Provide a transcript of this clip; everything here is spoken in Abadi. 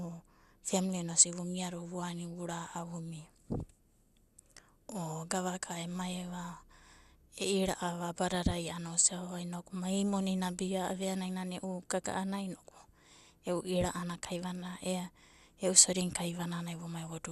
femlina osi vumiado vuani vura'au vumia. O gavaka emaiva e'ira'ava abadadai a'ana usiava o inoku mai monina abia aveaani nana e'u gaga'anai e'u ira'ana kaivananai, e'u sodina kaivananai inokai vomai vo